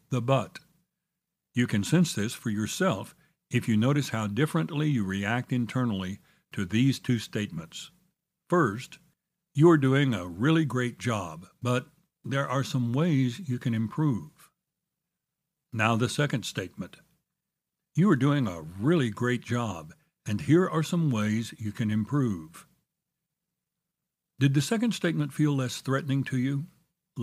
the but. You can sense this for yourself if you notice how differently you react internally to these two statements. First, you are doing a really great job, but there are some ways you can improve. Now, the second statement You are doing a really great job, and here are some ways you can improve. Did the second statement feel less threatening to you?